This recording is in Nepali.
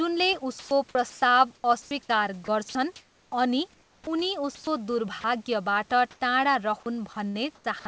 अर्जुनले उसको प्रस्ताव अस्वीकार गर्छन् अनि उनी उसको दुर्भाग्यबाट टाढा रहून् भन्ने